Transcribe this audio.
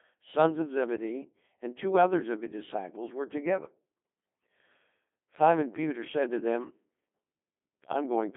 sons of Zebedee, and two others of his disciples were together. Simon Peter said to them, I'm going